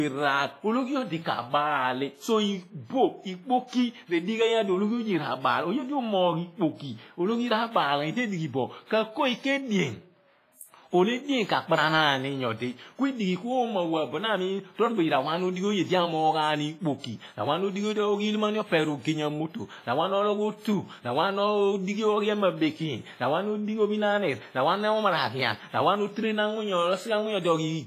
rear, owghi odi ka baal li, ku iboh ikpoki redighi ghan idi ologhi oye ka baal, oye lo u / moogh ikpoki, ologhi ra / baal ghan idi edighi bo mi ka ko ika edien, ohle edien ka kparanaan ni nyodi ku uhghi ko oomo awe pho abuen na amun, ro robo oye ra wa ghan odighi oye di amoogh aani ikpoki ra wa ghan oghii lom opeer odo amoto, ra wa ghan ologh otu, ra wa ghan ogh. ehma abekeeny ra wa ghan ophin ahnir omaraghoan, otrain ibam anmuny abidi oghighi